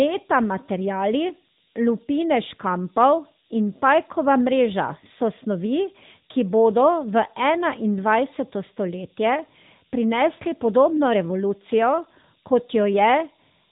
metamateriali, lupine škampov in pajkova mreža so snovi, ki bodo v enaindvajseto stoletje prinesli podobno revolucijo, kot jo je